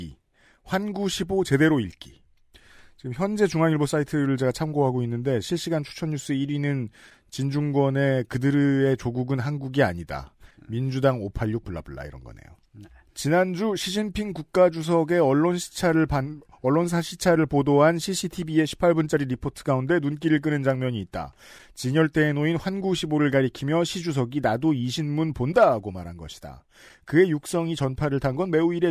환구 15 제대로 읽기. 지금 현재 중앙일보 사이트를 제가 참고하고 있는데 실시간 추천 뉴스 1위는 진중권의 그들의 조국은 한국이 아니다. 민주당 586 블라블라 이런 거네요. 지난주 시진핑 국가주석의 언론 시차를 반, 언론사 시찰을 보도한 CCTV의 18분짜리 리포트 가운데 눈길을 끄는 장면이 있다. 진열대에 놓인 환구시보를 가리키며 시주석이 나도 이 신문 본다 하고 말한 것이다. 그의 육성이 전파를 탄 건 매우